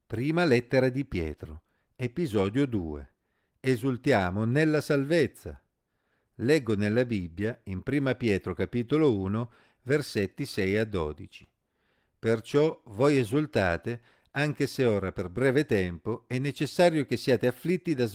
Prima lettera di Pietro, episodio 2. Esultiamo nella salvezza. Leggo nella Bibbia, in Prima Pietro capitolo 1, versetti 6 a 12. Perciò voi esultate anche se ora per breve tempo è necessario che siate afflitti da